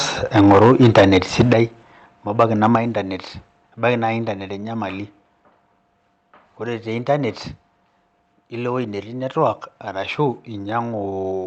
aing`oru internet sidai amu ebaiki neme internet ebaiki naa internet enyamali. Ore te internet ilo ewueji netii network ashuu inyiang`u